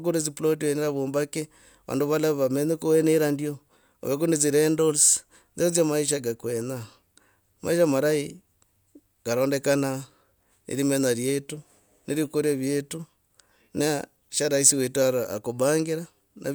vagule dzi ploti venyaa vamboke vandu valala vamenyeko vwenera ndio. Vaveko ne dzi rentols nzio dza maisha ka kwenyaa maisha marahi karondekana ne limenya iyetu ne likuula iyetu na sha rais wetu ara akubangira ne